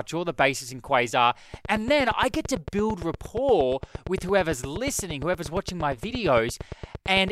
all the bases in Quasar. And then I get to build rapport with whoever's listening, whoever's watching my videos, and